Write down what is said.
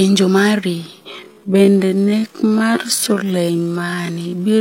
Penjo mari: Bende nek mar Soleimani